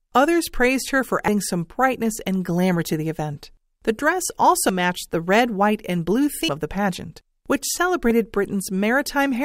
Others praised her for adding some brightness and glamour to the event. The dress also matched the red, white, and blue theme of the pageant, which celebrated Britain's maritime